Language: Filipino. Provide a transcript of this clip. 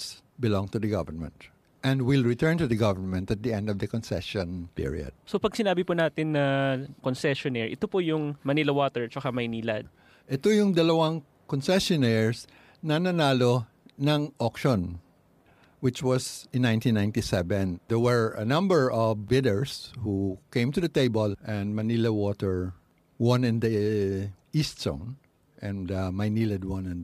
belong to the government and will return to the government at the end of the concession period. So pag sinabi po natin na concessionaire, ito po yung Manila Water at Maynilad. Ito yung dalawang concessionaires na nanalo ng auction which was in 1997. There were a number of bidders who came to the table and Manila Water won in the uh, east zone and uh, Maynilad won in